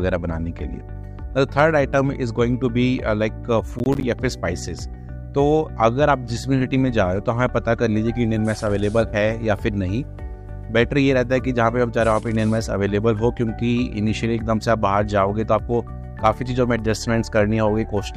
वगैरह बनाने के लिए third item is going to be like food या फिर स्पाइसेस तो अगर आप जिस भी सिटी में जा रहे हो तो हमें पता कर लीजिए कि इंडियन मैस अवेलेबल है या फिर नहीं बेटर ये रहता है कि जहाँ पे आप जा रहे हो वहाँ पर इंडियन मैस अवेलेबल हो क्योंकि इनिशियली एकदम से आप बाहर जाओगे तो आपको काफ़ी चीज़ों में एडजस्टमेंट्स करनी होगी कोस्टल